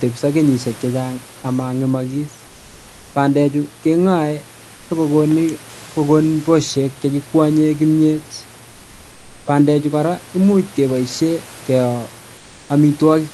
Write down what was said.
kotepso kenyisiek chechang komangemakis. Bandechu kengoe sikokon bosyek che kikonye kimnyet. Bandechu kora imuch keboisien keo amitwogik